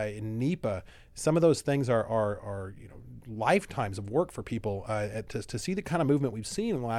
NEPA some of those things are are, are you know lifetimes of work for people uh, to, to see the kind of movement we've seen in the last